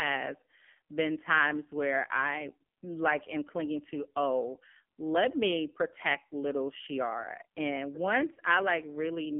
has been times where I like am clinging to, oh, let me protect little Chiara. And once I like really